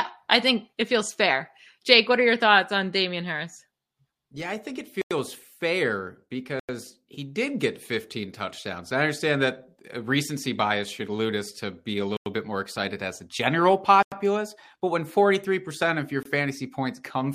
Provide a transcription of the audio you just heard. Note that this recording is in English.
I think it feels fair. Jake, what are your thoughts on Damien Harris? Yeah, I think it feels fair because he did get 15 touchdowns. I understand that uh, recency bias should lead us to be a little bit more excited as a general populace, but when 43% of your fantasy points come